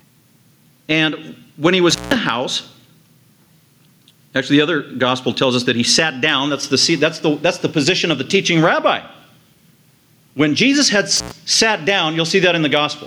and when he was house, actually the other gospel tells us that he sat down. That's the, seat, that's the, that's the position of the teaching rabbi. When Jesus had sat down, you'll see that in the gospels.